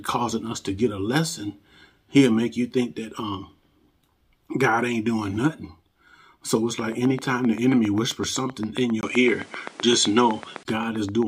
causing us to get a lesson, he'll make you think that um God ain't doing nothing. So it's like anytime the enemy whispers something in your ear, just know God is doing